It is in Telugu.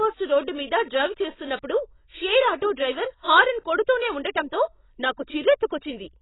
కోస్ట్ రోడ్డు మీద డ్రైవ్ చేస్తున్నప్పుడు, షేర్ ఆటో డ్రైవర్ హారన్ కొడుతూనే ఉండటంతో నాకు చిర్రెత్తుకొచ్చింది.